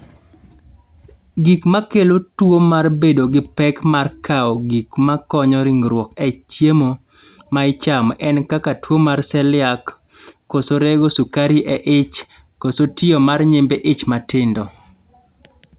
Gik ma kelo tuo mar bedo gi pek mar kawo gik ma konyo ringruok e chiemo ma ichamo en kaka tuo mar seliak, koso rego sukari e ich, koso tiyo mar nyimbi ich matindo